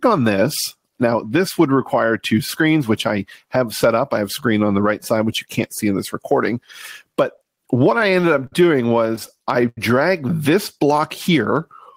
on this, now this would require two screens, which I have set up. I have screen on the right side, which you can't see in this recording. But what I ended up doing was I drag this block here